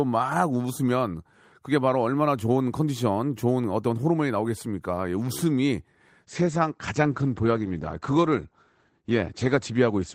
막 웃으면 그게 바로 얼마나 좋은 컨디션, 좋은 어떤 호르몬이 나오겠습니까? 예, 웃음이 세상 가장 큰 보약입니다. 그거를 예, 제가 지배하고 있습니다.